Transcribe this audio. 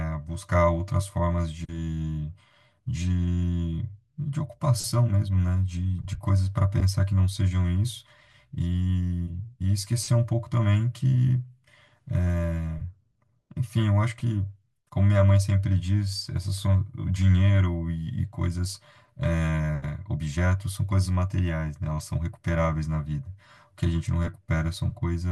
buscar outras formas de de, de ocupação mesmo, né? De, de coisas para pensar que não sejam isso. E, e esquecer um pouco também que, enfim, eu acho que, como minha mãe sempre diz, essas são o dinheiro e, e coisas, é, objetos, são coisas materiais, né? Elas são recuperáveis na vida. O que a gente não recupera são